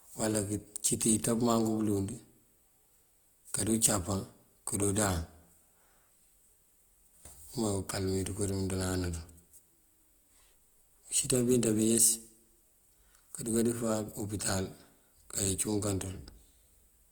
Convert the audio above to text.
Uwala këcëti ito mëmangu mulund kadu capan kadu dáan okëma këkalmir koo mënţandana dun. Ucí bíţan bí yës këduka bí fáan opital kayi ţúkan dël.